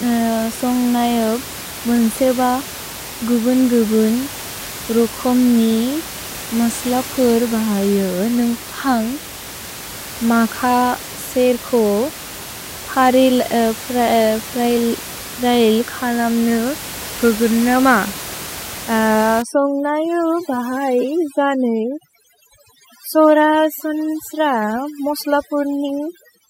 स्न्ग्न्य्ब् बुन्सेब गुबुन्-गुबुन् रुकोम् न् मस्लपुर् ब्ह्य् न्न्ग् थ्न्ग् म्ख सेर्को प्रएलेच्तिओनेम् न् हुगुर्न्म। स्न्ग्न्य्ब् ब्ह्य् ज्न् स्र सोन्स्र मस्लपुर् न्